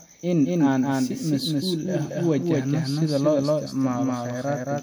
in aan si mas’uul ah u wajahno sida aan u isticmaaleyno khayraadka